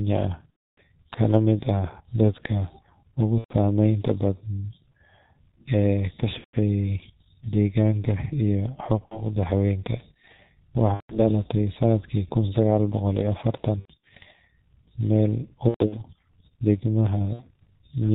ah, kana mid ahayd dadka ugu saameynta badan ee ka shaqeeyay deegaanka iyo xuquuqda haweenka. Waxay dhalatay sanadkii 1940 meel u dhow degmada